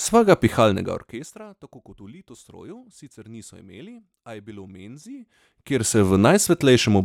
Svojega pihalnega orkestra, tako kot v Litostroju, sicer niso imeli, a je bilo v menzi, kjer se je v najsvetlejšem